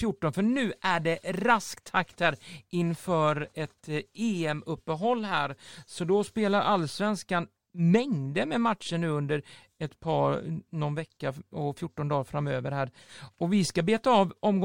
14, för nu är det rask takt här inför ett EM-uppehåll eh, e här. Så då spelar allsvenskan mängder med matcher nu under ett par, någon vecka och 14 dagar framöver här. Och vi ska beta av omgång